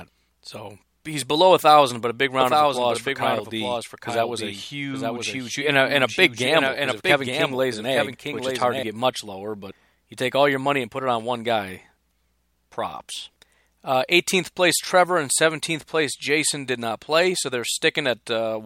So he's below a 1,000, but a big round of applause for Kyle D because that was a huge, huge, huge and, a, and a big gamble because if Kevin King lays an egg, which it's hard to get much lower, but you take all your money and put it on one guy, props. Uh, 18th place Trevor and 17th place Jason did not play, so they're sticking at uh,